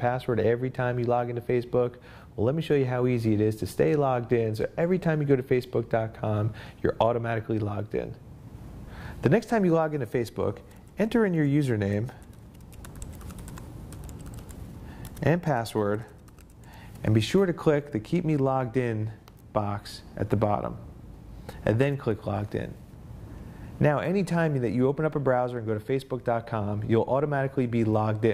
password every time you log into Facebook? Well, let me show you how easy it is to stay logged in so every time you go to Facebook.com, you're automatically logged in. The next time you log into Facebook, enter in your username and password, and be sure to click the Keep Me Logged In box at the bottom, and then click Logged In. Now, anytime that you open up a browser and go to facebook.com, you'll automatically be logged